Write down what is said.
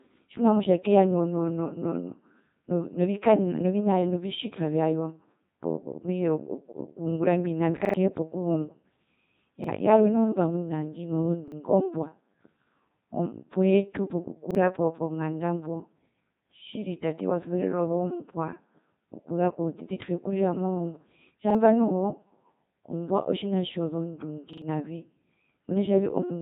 tjmuna motja keya no no novikane novitjitwa vyayo okungura imbio vina mbio kakehepa okuhongwa, yarwe noho ndjimbamuna ndjino zondunge ombua poyetu pokukura ponganda mbo tjiri tate wasuverere ozombua okuza koutiti twekurira mozombua tjaamba noho ombua otjina tjozondunge navi mena kutjavi omundu